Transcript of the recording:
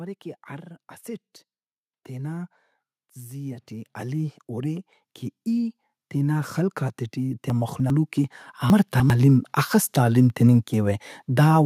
بریک کہ ہر اسٹ تینا زی ئٹے ہلے ہُرہِ کہ ای تینا خلقاتے ٹی، تینا مخلوق کہ امر تعلیم، ہخس تعلیم تِننگ کیوہ۔ دا